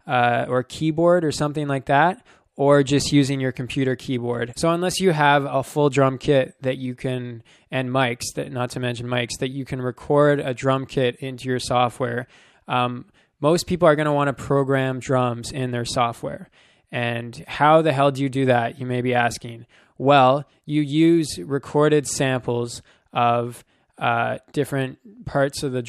uh, or keyboard or something like that, or just using your computer keyboard. So unless you have a full drum kit that you can and mics that not to mention mics that you can record a drum kit into your software, um, most people are going to want to program drums in their software. And how the hell do you do that? You may be asking. Well, you use recorded samples of uh, different parts of the